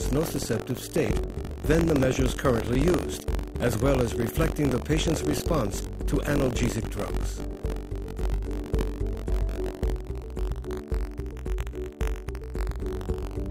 nociceptive state than the measures currently used, as well as reflecting the patient's response to analgesic drugs.